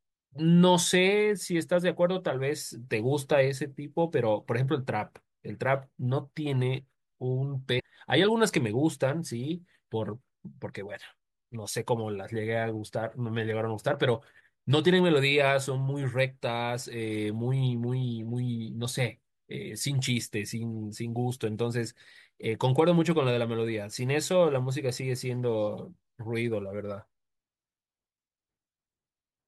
no sé si estás de acuerdo, tal vez te gusta ese tipo, pero por ejemplo el trap, el trap no tiene un peso Hay algunas que me gustan, sí, por, porque bueno, no sé cómo las llegué a gustar, no me llegaron a gustar, pero no tienen melodía, son muy rectas, eh, muy, muy, muy, no sé, eh, sin chiste, sin, sin gusto. Entonces, eh, concuerdo mucho con la de la melodía. Sin eso, la música sigue siendo ruido, la verdad.